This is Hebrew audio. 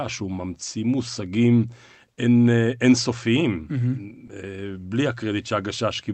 שהוא ממציא מושגים אין, אה, אינסופיים, mm-hmm. אה, בלי הקרדיט שהגשש